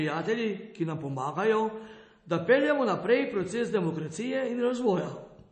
prijatelji, ki nam pomagajo, da peljemo naprej proces demokracije in razvoja.